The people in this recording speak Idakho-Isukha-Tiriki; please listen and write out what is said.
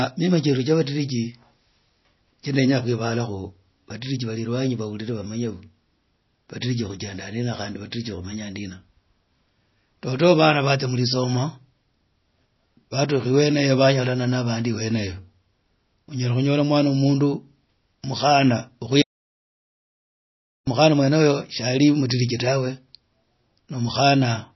mima jeru jia batirijichandenya khwibara khu batiriji bali elwanyi bahirire bamanye batiriji ba menya ndina dodo bana watsia mrisoma badukha iwene iyo banyolana na bandi iwene iyo unyala khunyola mwna wo mundu mukhana ukhuyansitse mwana mkhan uyu tsia ali mutiriji tawe ni mukhana